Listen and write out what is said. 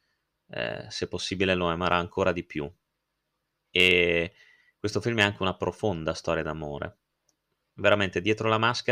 eh, se possibile lo amerà ancora di più. E questo film è anche una profonda storia d'amore. Veramente, dietro la maschera